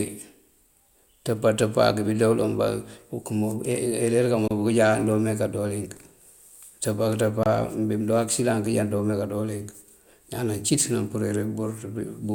mee këţëp aţëpáa kebijá uloŋ erer kamobu këjá áa ndoon me kadoolink. këţëp këţëpáa mëmbí mëndo akësidan kajá ndoon mee kadoolink. Ñaan cíţ nampuriri pëbur